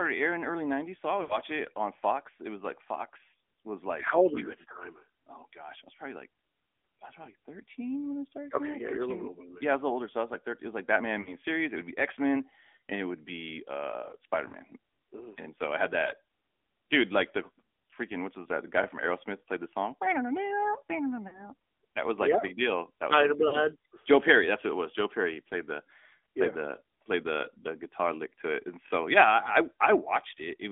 airing early '90s, so I would watch it on Fox. It was like Fox was like. How old were you at the time? Oh gosh, I was probably like I was probably 13 when it started. Okay, yeah, 13. you're a little older. Yeah, I was a little older, so I was like 13. It was like Batman series. It would be X Men, and it would be uh Spider Man, mm. and so I had that dude like the freaking what's that the guy from Aerosmith played the song. That was like yeah. a big deal. That was like Joe Perry. That's what it was. Joe Perry played the played yeah. the played the the guitar lick to it. And so yeah, I I watched it. It